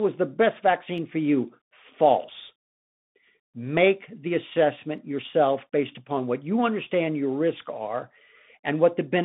is the best vaccine for you. False. Make the assessment yourself based upon what you understand your risks are and what the